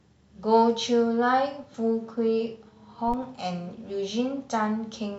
Goh Chiew Lye Foo Kwee Horng and Eugene Tan Kheng